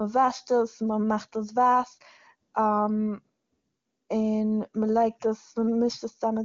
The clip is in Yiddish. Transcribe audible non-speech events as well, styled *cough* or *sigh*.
מ'וואשט עס מ'מאכט עס ווייס, *hesitation* און מ'לייגט עס- מ'מישס עס צאם מיט